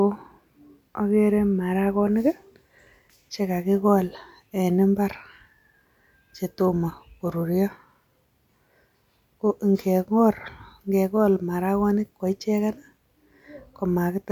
okere maragonik, che kagogol en imbar. Chetomo koruryo. Ko ingegol maragonik koicheget, komagitesta